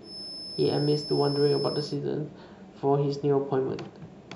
he admits to wondering about the reason for his new appointment